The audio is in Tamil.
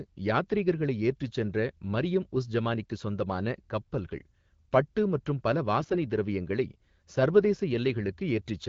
யாத்ரீகர்களை ஏற்றிச் சென்ற மரியம் உஸ் ஜமானிக்குச் சொந்தமான கப்பல்கள் பட்டு மற்றும் பல வாசனை திரவியங்களை சர்வதேச எல்லைகளுக்கு ஏற்றிச்